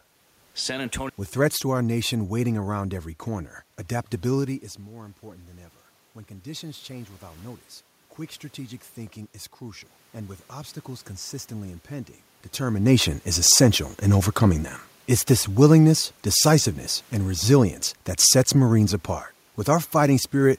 San Antonio. With threats to our nation waiting around every corner, adaptability is more important than ever. When conditions change without notice, quick strategic thinking is crucial, and with obstacles consistently impending determination is essential in overcoming them. It's this willingness, decisiveness, and resilience that sets Marines apart. With our fighting spirit,